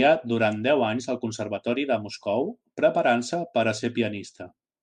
durant deu anys al Conservatori de Moscou, preparant-se per a ser pianista.